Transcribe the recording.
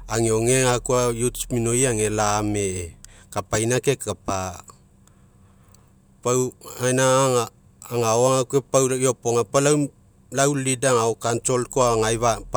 age gakoa minoi agela'ame'e kapaina akekapa, pau gaina pau iopoga lau, lau lida agao koa iopaga